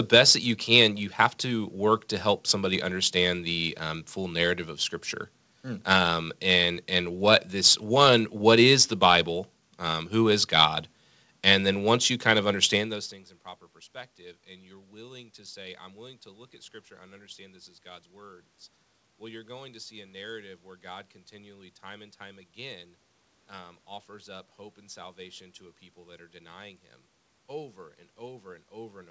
best that you can, you have to work to help somebody understand the um, full narrative of Scripture, mm. um, and and what this one, what is the Bible, um, who is God, and then once you kind of understand those things in proper perspective, and you're willing to say, I'm willing to look at Scripture and understand this is God's words. Well, you're going to see a narrative where God continually, time and time again, um, offers up hope and salvation to a people that are denying Him over and over and over and